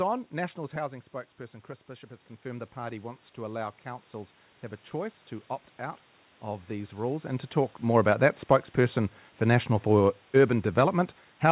on, Nationals housing spokesperson Chris Bishop has confirmed the party wants to allow councils to have a choice to opt out of these rules. And to talk more about that, spokesperson for National for Urban Development,